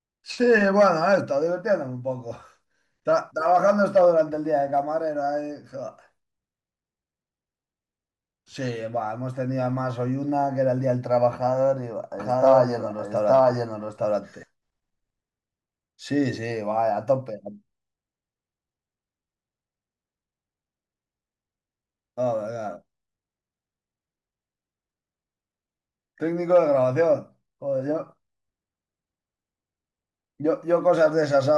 Sí, bueno, esto, divirtiéndome un poco. Tra- trabajando esto durante el día de camarera. eh, joder. Sí, bueno, hemos tenido además hoy una que era el día del trabajador y buah, estaba lleno el restaurante. Sí, sí, vaya, a tope. Joder, claro. Técnico de grabación. Joder, yo, Yo, yo cosas de esas